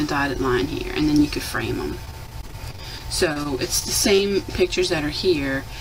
dotted line here and then you could frame them so it's the same pictures that are here